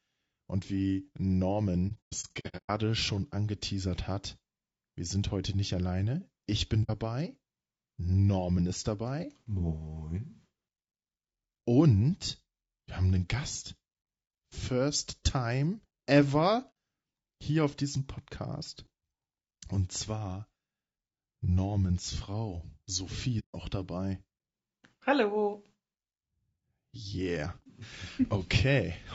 Und wie Norman das gerade schon angeteasert hat, wir sind heute nicht alleine. Ich bin dabei. Norman ist dabei. Moin. Und wir haben einen Gast. First time ever hier auf diesem Podcast. Und zwar Normans Frau. Sophie auch dabei. Hallo. Yeah. Okay,